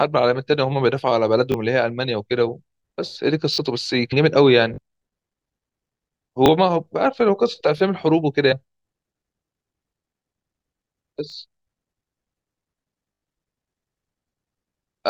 الحرب العالمية التانية وهم بيدافعوا على بلدهم اللي هي ألمانيا وكده و... بس هي دي قصته بس كان جامد قوي يعني هو ما هو عارف لو قصة أفلام الحروب وكده يعني بس